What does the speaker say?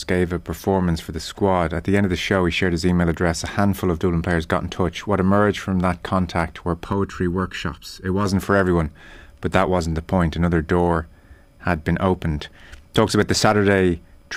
gave a performance for the squad. At the end of the show, he shared his email address. A handful of Dublin players got in touch. What emerged from that contact were poetry workshops. It wasn't for everyone, but that wasn't the point. Another door had been opened. Talks about the Saturday